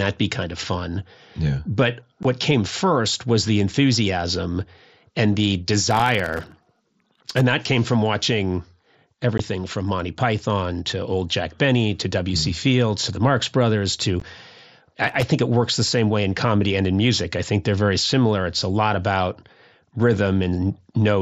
that be kind of fun? Yeah. But what came first was the enthusiasm and the desire. And that came from watching everything from Monty Python to old Jack Benny to W.C. Mm. Fields to the Marx Brothers to. I, I think it works the same way in comedy and in music. I think they're very similar. It's a lot about rhythm and notes